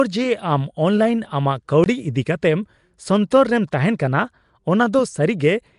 ᱡᱮ ᱟᱢ ᱚᱱᱞᱟᱭᱤᱱ ᱟᱢᱟᱜ ᱠᱟᱹᱣᱰᱤ ᱤᱫᱤ ᱠᱟᱛᱮᱢ ᱥᱚᱱᱛᱚᱨ ᱨᱮᱢ ᱛᱟᱦᱮᱱ ᱠᱟᱱᱟ , ᱚᱱᱟ ᱫᱚ ᱥᱟᱨᱤ ᱜᱮ